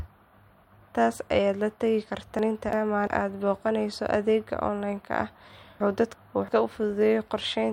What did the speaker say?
la tegi kartaa maalinta aad booqanayso adeeggan online ah wuxuu dadka u fududeeyay qorsheynta